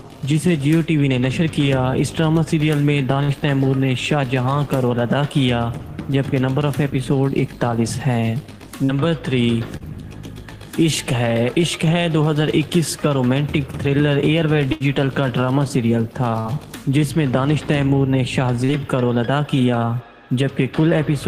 जिसे जियो टीवी ने नशर किया इस ड्रामा सीरियल में दानिश तैमूर ने शाहजहां का रोल अदा किया जबकि नंबर ऑफ़ एपिसोड इकतालीस हैं नंबर थ्री इश्क है इश्क है 2021 का रोमांटिक थ्रिलर एयरवे डिजिटल का ड्रामा सीरियल था जिसमें दानिश तैमूर ने शाहजेब का रोल अदा किया जबकि कुल एपिसोड